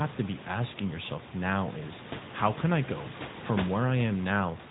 to be asking yourself now is how can I go from where I am now